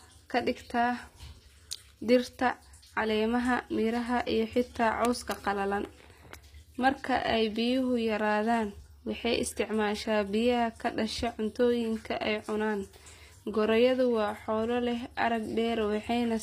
ka dhigataa dhirta, caleemaha, miraha iyo xitaa cawska qalalan. Marka ay biyuhu yaraadaan waxay isticmaashaa biyaha ka dhasha cuntooyinka ay cunaan. Goraydu waa xoolo leh arag dheer waxayna